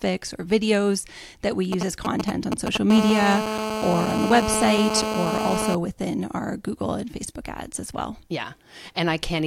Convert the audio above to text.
graphics or videos that we use as content on social media or on the website or also within our Google and Facebook ads as well. Yeah. And I can't